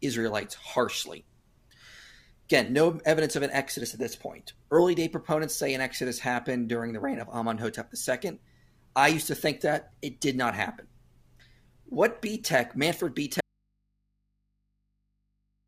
Israelites harshly. Again, no evidence of an exodus at this point. Early day proponents say an exodus happened during the reign of Amenhotep II. I used to think that it did not happen. What Bietak, Manfred Bietak,